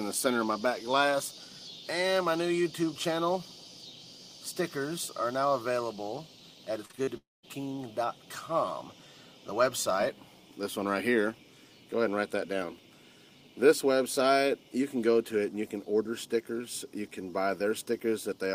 in the center of my back glass. And my new YouTube channel stickers are now available at itsgoodtobetheking.com. The website, this one right here, go ahead and write that down. This website, you can go to it and you can order stickers. You can buy their stickers that they